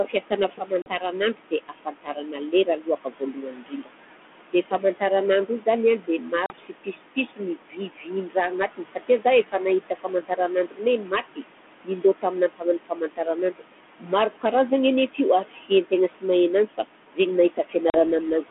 fiasana famantaranandro dia ahafantarana lera alohaka voalohany indrindra, dia famantaranandro io zany a dia maro sy pisopisony ny vy vin-ndraha agnatiny, satria zaho efa nahita famantaranandronay maty, nindao tamina mpagnano famantaranandro, maro karazagny anefa io ary sy hain-tegna sy mahay ananzy fa zegny nahita fianarana aminanzy